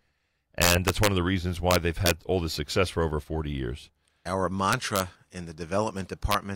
And that's one of the reasons why they've had all this success for over 40 years our mantra in the development department